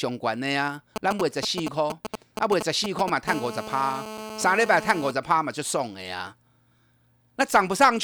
上悬的呀，咱卖十四箍啊，卖十四箍嘛，趁五十趴，三礼拜趁五十趴嘛，就送的呀。那涨不上